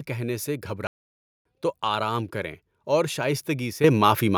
کہنے سے گھبراتے تو آرام کریں اور شائستگی سے معافی